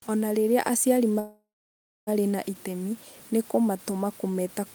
O na rĩrĩa aciari marĩ na itemi, nĩ kũmatũma kũmeta